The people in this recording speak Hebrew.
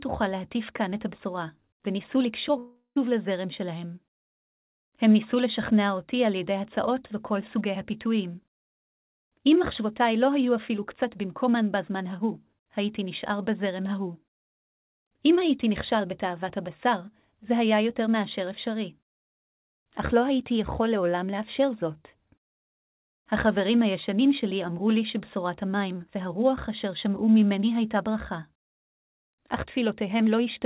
תוכל להטיף כאן את הבשורה, וניסו לקשור שוב לזרם שלהם. הם ניסו לשכנע אותי על ידי הצעות וכל סוגי הפיתויים. אם מחשבותיי לא היו אפילו קצת במקומן בזמן ההוא, הייתי נשאר בזרם ההוא. אם הייתי נכשל בתאוות הבשר, זה היה יותר מאשר אפשרי. אך לא הייתי יכול לעולם לאפשר זאת, החברים הישנים שלי אמרו לי שבשורת המים והרוח אשר שמעו ממני הייתה ברכה. אך תפילותיהם לא השתנו